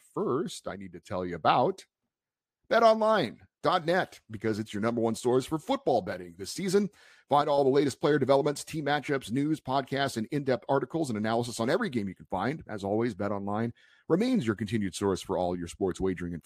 first, I need to tell you about BetOnline.net because it's your number one source for football betting this season. Find all the latest player developments, team matchups, news, podcasts, and in depth articles and analysis on every game you can find. As always, BetOnline remains your continued source for all your sports wagering